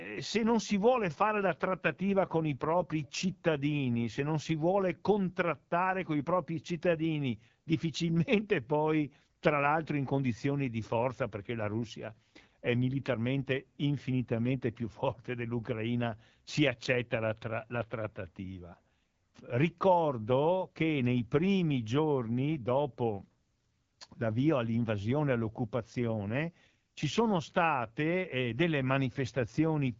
se non si vuole fare la trattativa con i propri cittadini, se non si vuole contrattare con i propri cittadini, difficilmente poi, tra l'altro in condizioni di forza, perché la Russia è militarmente infinitamente più forte dell'Ucraina, si accetta la, tra- la trattativa. Ricordo che nei primi giorni dopo l'avvio all'invasione e all'occupazione ci sono state eh, delle manifestazioni